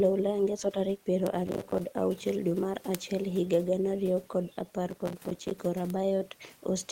Ulaya Ngeso tarik piero ariyo kod auchiel dwee mar achiel higa gana ariyo kod apar kod ochiko:Rabiot, Austine,